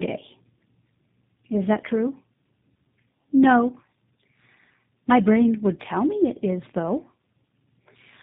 today. Is that true? No. My brain would tell me it is, though.